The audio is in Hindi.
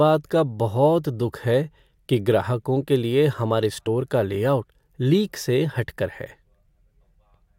बात का बहुत दुःख है कि ग्राहकों के लिए हमारे स्टोर का लेआउट लीक से हट कर है।